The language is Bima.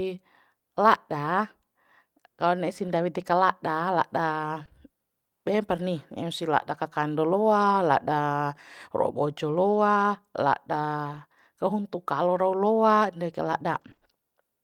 lada kalo ne'e si ndawi deka la'da la'da bemparni ne'e si lada kakando loa la'da ro'o bojo loa la'da kahuntu kalo rau loa ndaw kai la'da